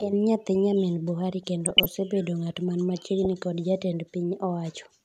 En nyathi nyamin Buhari to kendo osebedo ng'atman machiegni kod jatend piny owacho.